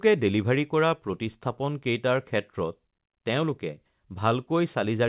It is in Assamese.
ডেলিভাৰী কৰা প্ৰতিস্থাপনকেইটাৰ ক্ষেত্ৰত তেওঁলোকে ভালকৈ চালি-জাৰি